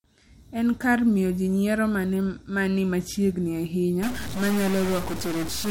En kar miyo ji nyiero mane ma ni machiegni ahinya ma nyalo rwako tero